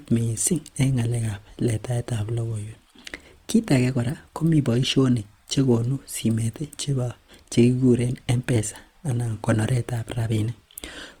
missing en ng'alekab letaetab logoiwek, kit age kora komi boisionik chegonu simmet ih chekikuren mpesa, anan ko oretab rabinik,